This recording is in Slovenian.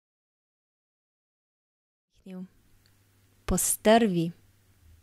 Ob tem se je nostalgično nasmehnil: 'Postrvi...